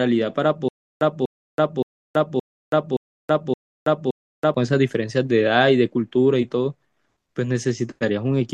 realidad para con esas diferencias de edad y de cultura y todo, pues necesitarías un